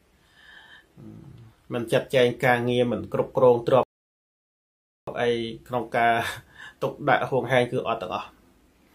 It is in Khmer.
មិនចាត់ចែងការងារមិនគ្រប់គ្រងទ្រពអីក្នុងការទុកដាក់ហួងហែងគឺអត់ទាំងអស់